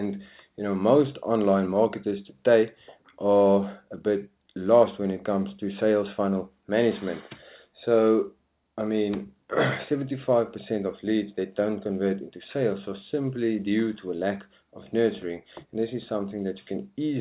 And you know, most online marketers today are a bit lost when it comes to sales funnel management. So, I mean, 75% of leads that don't convert into sales are simply due to a lack of nurturing. And this is something that you can